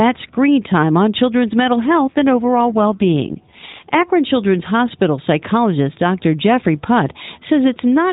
that screen time on children's mental health and overall well being. Akron Children's Hospital psychologist Dr. Jeffrey Putt says it's not